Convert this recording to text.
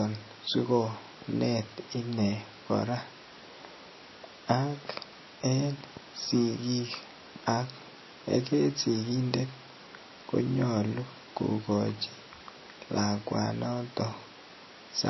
asikonet inee kora ak en sikiik ak en sikindet konyolu kokochi lakwanoton